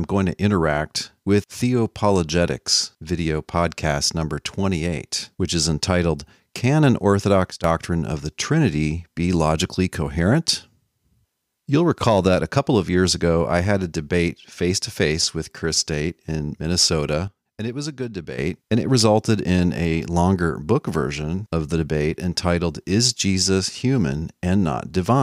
going to interact with Theopologetics video podcast number 28, which is entitled Can an Orthodox Doctrine of the Trinity Be Logically Coherent? You'll recall that a couple of years ago, I had a debate face to face with Chris Date in Minnesota, and it was a good debate, and it resulted in a longer book version of the debate entitled Is Jesus Human and Not